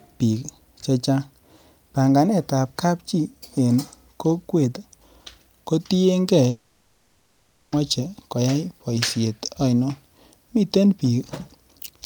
biik chechang'. panganet ap kapchi in kokwet kotiengei meche koyai boisiet ain. mite biik